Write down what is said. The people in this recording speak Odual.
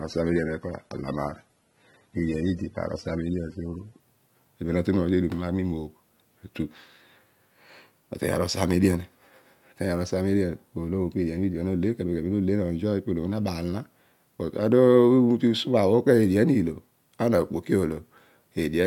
osa edian o ala maar. Edian idi paar lo osaam edian. pami na aghi mi moobh atu oteiy aar lo osaam edian polomu. kaduma kaduma punole no baalologhi pu no onjoy ana urol kua bho ana okpoki oolo edian